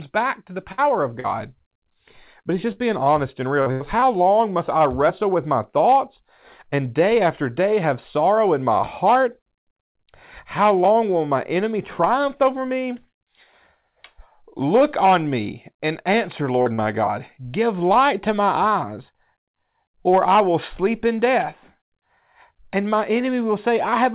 back to the power of God. But he's just being honest and real. He goes, "How long must I wrestle with my thoughts and day after day have sorrow in my heart? How long will my enemy triumph over me?" Look on me and answer, Lord my God. Give light to my eyes or I will sleep in death. And my enemy will say, I have